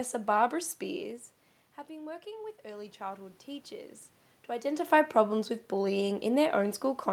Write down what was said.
Barbara Spears, have been working with early childhood teachers to identify problems with bullying in their own school